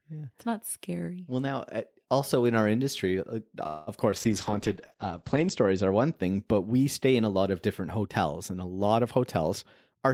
yeah it's not scary well now uh, also in our industry uh, of course these haunted uh, plane stories are one thing but we stay in a lot of different hotels and a lot of hotels are